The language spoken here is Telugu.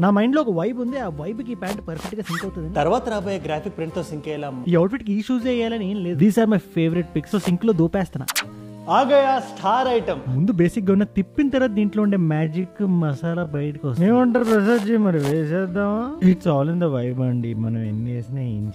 నా మైండ్ లో ఒక వైబ్ ఉంది ఆ వైబ్ కి ప్యాంట్ పర్ఫెక్ట్ గా సింక్ అవుతుంది తర్వాత రాబోయే గ్రాఫిక్ ప్రింట్ తో సింక్ అయ్యేలా ఈ అవుట్ఫిట్ కి ఈ షూస్ వేయాలని ఏం లేదు these are my favourite picks sink లో దూపేస్తున్నా ఆగయా స్టార్ ఐటమ్ ముందు బేసిక్ గా ఉన్న తిప్పిన తర్వాత దీంట్లో ఉండే మ్యాజిక్ మసాలా బయటకు వస్తుంది ఏమంటారు ప్రసాద్ జీ మరి వేసేద్దామా it's all in the vibe అండి మనం ఎన్ని వేసినా ఏం